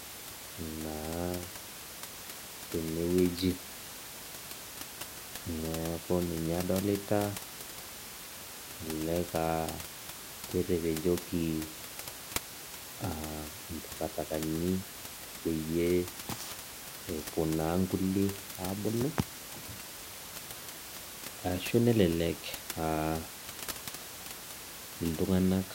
naa tenewueji. Neeku ninye adolita, elelek ah ketepejoki intakatakani peyie epuo naa nkulie abulu, ashu nelelek iltung'anak